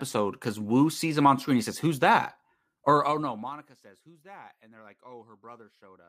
episode because Wu sees him on screen. He says, "Who's that?" Or oh no, Monica says, "Who's that?" And they're like, "Oh, her brother showed